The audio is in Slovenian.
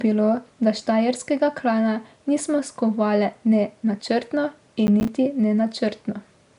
bilo, da štajerskega klana nismo skovale ne načrtno in niti nenačrtno.